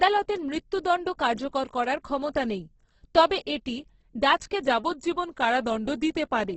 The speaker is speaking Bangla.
আদালতের মৃত্যুদণ্ড কার্যকর করার ক্ষমতা নেই, তবে এটি ডাচকে যাবজ্জীবন কারাদণ্ড দিতে পারে।